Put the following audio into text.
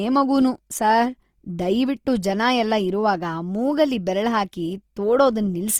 ಮಗನೂ. ಸರ್, ದಯ್ವಿಟ್ಟು ಜನ ಎಲ್ಲ ಇರುವಾಗ ಮೂಗಲ್ಲಿ ಬೆರಳ್ಹಾಕಿ ತೋಡೋದನ್ನ ನಿಲ್ಸಿ.